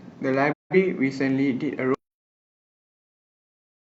The Library recently did A